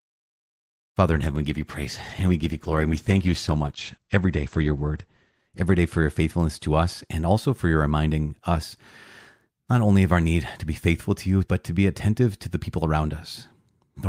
Father in heaven, we give you praise and we give you glory, and we thank you so much every day for your word, every day for your faithfulness to us, and also for your reminding us not only of our need to be faithful to you, but to be attentive to the people around us.